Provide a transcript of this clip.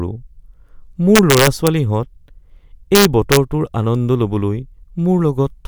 মোৰ ল'ৰা-ছোৱালীহঁত এই বতৰটোৰ আনন্দ ল'বলৈ মোৰ লগত